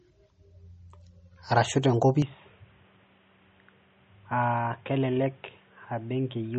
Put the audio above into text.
arashu tenkopis aa kelelek aa embenki eyieu